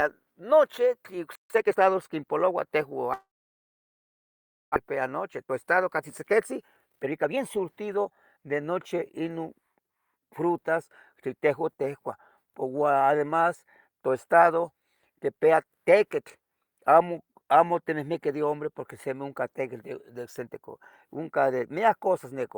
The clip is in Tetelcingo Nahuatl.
nochi tli ocsiqui Estados quinpoloua, tejua ticpeyah noche, toEstado ocachi tzequetzih, pero ica bien surtido de nochi inon frutas tejuan ticuah, además toEstado quipeya tequitl amo timihmiquih de hambre porque simi oncah tequitl Oncah de miyic cosas.